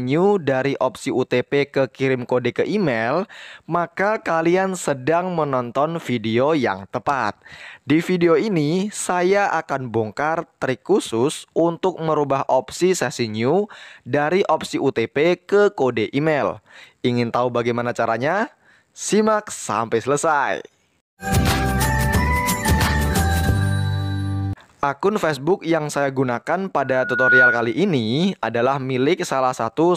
new dari opsi UTP ke kirim kode ke email, maka kalian sedang menonton video yang tepat. Di video ini, saya akan bongkar trik khusus untuk merubah opsi sesi new dari opsi UTP ke kode email. Ingin tahu bagaimana caranya? Simak sampai selesai. Akun Facebook yang saya gunakan pada tutorial kali ini adalah milik salah satu